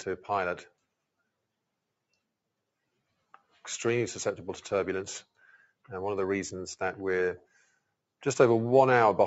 to pilot. Extremely susceptible to turbulence. And one of the reasons that we're just over one hour